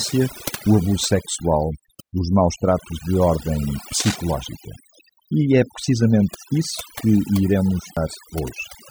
o abuso sexual, os maus tratos de ordem psicológica. E é precisamente isso que iremos hoje.